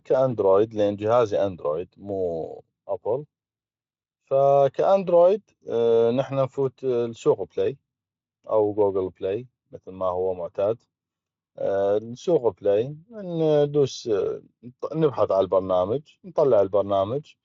ك اندرويد لان جهازي اندرويد ما ابل ف ك اندرويد احنا نفوت ل سوق بلي او كوكل بلي مثل ما هو معتاد ل سوق بلي انو ندوس نبحث عالبرنامج نطلع البرنامج